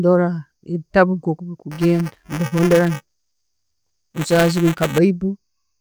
Ndora, ebitaabu nka bikugenda, sahazino nka bible